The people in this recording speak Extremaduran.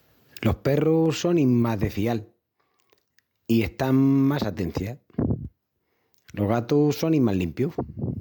Los perrus sonin más de fial i están más a tencias. Los gatus sonin más limpius.